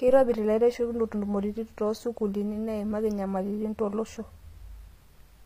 Keitobirr laiteshikinok ntumoritin too sukuulini naimaki nyamalaritin tolosho